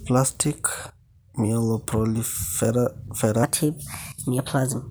myelodysplastic/myeloproliferative neoplasm,